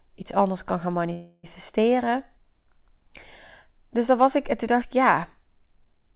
iets anders kan gaan manifesteren. Dus dat was ik en toen dacht ik, ja,